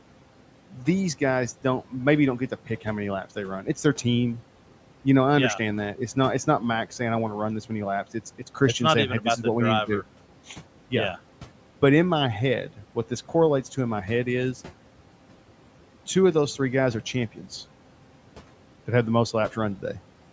these guys don't maybe don't get to pick how many laps they run. It's their team. You know, I understand yeah. that. It's not it's not Max saying I want to run this many laps. It's it's Christian it's saying hey, this is what we need to do. Yeah. yeah. But in my head, what this correlates to in my head is two of those three guys are champions that have the most laps run today